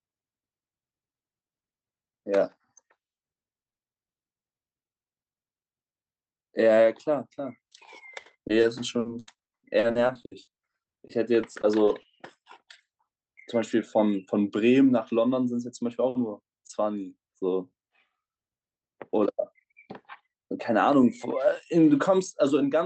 ja. Ja, ja, klar, klar. Nee, das ist schon eher nervig. Ich hätte jetzt, also zum Beispiel von, von Bremen nach London sind es jetzt zum Beispiel auch nur 20, so. Oder keine Ahnung, du kommst, also in ganz